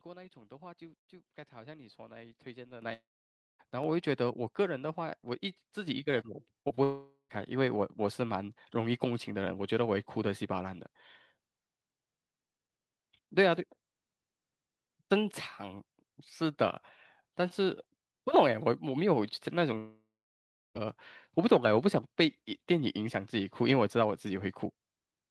过那一种的话，就就刚才好像你说那一推荐的那然后我就觉得我个人的话，我一自己一个人我我不看，因为我我是蛮容易共情的人，我觉得我会哭得稀巴烂的。对啊，对，正常是的，但是不懂哎，我我没有那种的，我不懂哎，我不想被一电影影响自己哭，因为我知道我自己会哭，